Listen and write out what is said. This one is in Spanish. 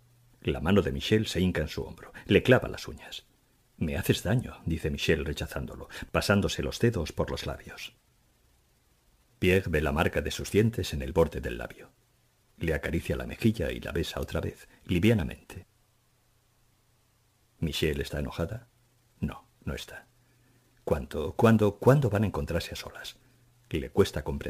la mano de Michel se hinca en su hombro. Le clava las uñas. Me haces daño, dice Michel rechazándolo, pasándose los dedos por los labios. Pierre ve la marca de sus dientes en el borde del labio. Le acaricia la mejilla y la besa otra vez, livianamente. ¿Michelle está enojada? No, no está. «¿Cuánto, cuándo, cuándo van a encontrarse a solas? Le cuesta comprender.